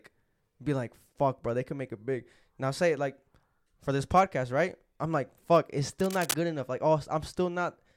Like, be like, "Fuck, bro, they could make it big." Now say it like for this podcast, right? I'm like, "Fuck, it's still not good enough." Like, oh, I'm still not